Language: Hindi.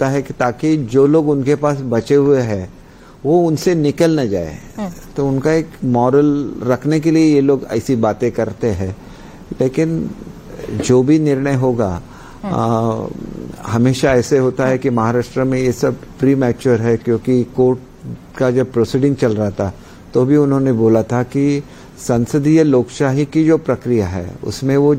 है कि ताकि जो लोग उनके पास बचे हुए हैं वो उनसे निकल न जाए हम्म। तो उनका एक मॉरल रखने के लिए ये लोग ऐसी बातें करते हैं लेकिन जो भी निर्णय होगा आ, हम्म। हमेशा ऐसे होता है कि महाराष्ट्र में ये सब प्री मैच्योर है क्योंकि कोर्ट का जब प्रोसीडिंग चल रहा था तो भी उन्होंने बोला था कि संसदीय लोकशाही की जो प्रक्रिया है उसमें वो